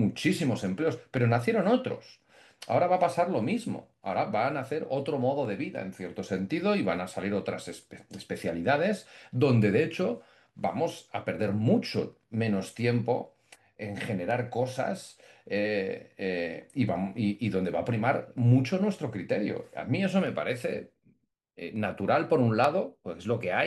muchísimos empleos, pero nacieron otros. Ahora va a pasar lo mismo. Ahora van a hacer otro modo de vida, en cierto sentido, y van a salir otras espe- especialidades donde, de hecho, vamos a perder mucho menos tiempo en generar cosas eh, eh, y, vam- y- y donde va a primar mucho nuestro criterio. A mí eso me parece eh, natural por un lado, pues es lo que